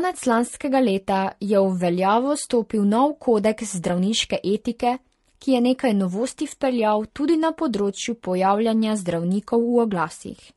Konec lanskega leta je v veljavo stopil nov kodeks zdravniške etike, ki je nekaj novosti vpeljal tudi na področju pojavljanja zdravnikov v oglasih.